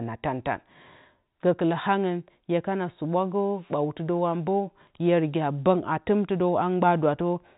pukha tantan gǝkɨlǝ angɨnhye riga bǝng atɨntɨdǝwa mgbaa dwattǝnasǝ